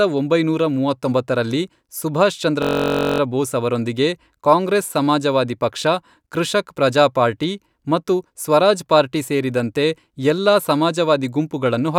ಒಂಬೈನೂರ ಮೂವತ್ತೊಂಬತ್ತರಲ್ಲಿ ಸುಭಾಷ್ ಚಂದ್ರ ಬೋಸ್ ಅವರೊಂದಿಗೆ ಕಾಂಗ್ರೆಸ್ ಸಮಾಜವಾದಿ ಪಕ್ಷ, ಕೃಷಕ್ ಪ್ರಜಾ ಪಾರ್ಟಿ, ಮತ್ತು ಸ್ವರಾಜ್ ಪಾರ್ಟಿ ಸೇರಿದಂತೆ ಎಲ್ಲಾ ಸಮಾಜವಾದಿ ಗುಂಪುಗಳನ್ನು